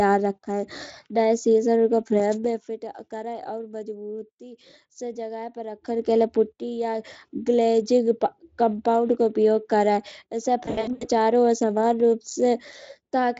तैयार रखे। नये शीहसान को फ्रेम में फिट करे और मजबूती से जगह पे रखन के लए पुट्टी या ग्लेज़िंग कंपाउंड को उपयोग करे। ऐसे फ्रेम के चारो ओर समान रूप से ताकि